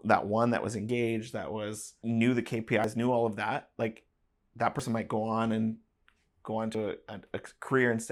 that one that was engaged that was knew the KPIs knew all of that like that person might go on and go on to a, a career in